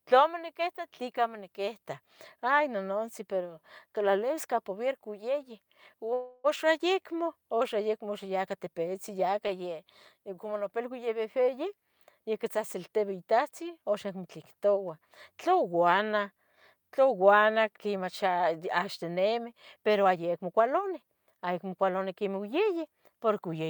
tla amo niquihtos tleca amo oniquihtoh, hay nonontzin, pero tlalibis cumpubiercu yeyi, uxa yecmo, uxa yecmo, uxa yacah titpitzin, yacah yeh como nopilba yabehbeyi, ya ictzahtzilihtibeh itahtzin, uxa acmo tlen ictoua. Tlouana, tlouana, quemach axtineme, pero yeh yeh acmo cualoni, acmo cualoni quemeh oyeyi, porque